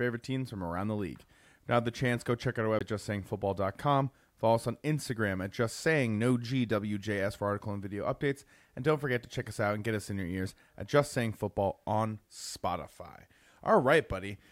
favorite teams from around the league. Now, the chance, go check out our justsayingfootball.com. Follow us on Instagram at Just Saying No GWJS for article and video updates. And don't forget to check us out and get us in your ears at Just Saying Football on Spotify. All right, buddy.